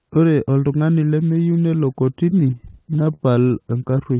Ore oltungani lemeyieu nelo kotini nepal enkaruoisho.